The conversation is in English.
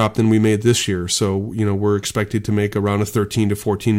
crop than we made this year. So, you know, we're expected to make around a 13 to 14